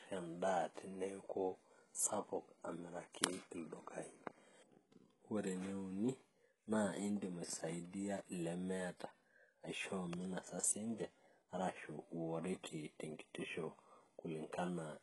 endaa teneeku sapuk amiraki ildukai ore ene uni naa indim aisaidia ilemeeta aishoo minasa sinche arashu iworiki tenkitisho kulingana